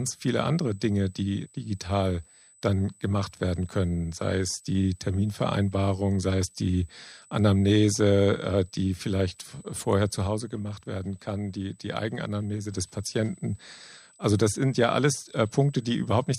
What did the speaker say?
ganz viele andere Dinge, die digital dann gemacht werden können, sei es die Terminvereinbarung, sei es die Anamnese, äh, die vielleicht vorher zu Hause gemacht werden kann, die, die Eigenanamnese des Patienten. Also das sind ja alles äh, Punkte, die überhaupt nichts